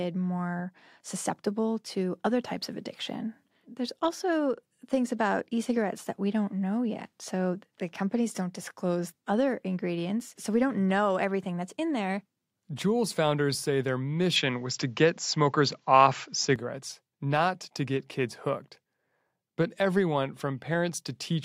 more susceptible to other types of addiction. There's also things about e cigarettes that we don't know yet. So the companies don't disclose other ingredients. So we don't know everything that's in there. Juul's founders say their mission was to get smokers off cigarettes, not to get kids hooked. But everyone from parents to